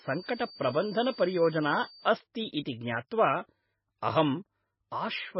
सङ्कटप्रबन्धनपरियोजना अस्ति इति ज्ञात्वा अहम्